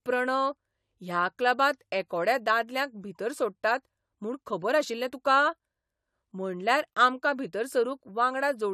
प्रणव, ह्या क्लबांत एकोड्या दादल्यांक भितर सोडटात म्हूण खबर आशिल्लें तुका? म्हणल्यार आमकां भितर सरूंक वांगडा